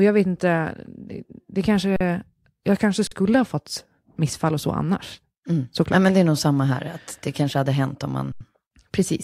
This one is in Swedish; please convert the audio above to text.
jag vet inte, det, det kanske, jag kanske skulle ha fått missfall och så annars. Mm. Såklart. men det är nog samma här, att det kanske hade hänt om man Precis,